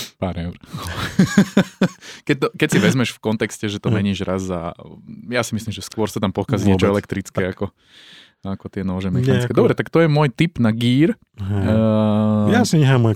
pár eur. keď, to, keď si vezmeš v kontexte, že to mm. meníš raz za... Ja si myslím, že skôr sa tam pokazí niečo elektrické. Tak. Ako ako tie nože mechanické. Nejako... Dobre, tak to je môj tip na gír. Uh... Ja si nechám môj